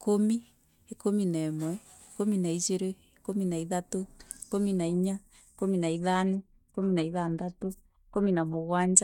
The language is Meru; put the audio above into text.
ikumi na inya ikumi na ithano ikumi na ithantatu ikumi na mugwanja